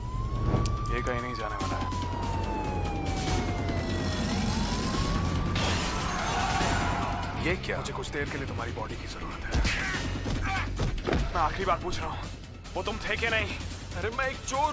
ये कहीं नहीं जाने वाला है ये क्या मुझे कुछ देर के लिए तुम्हारी बॉडी की जरूरत है मैं आखिरी बार पूछ रहा हूँ वो तुम थे के नहीं अरे मैं एक चोर